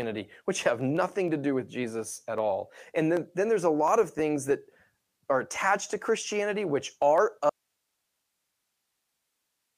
which have nothing to do with Jesus at all. And then, then there's a lot of things that are attached to Christianity, which are of them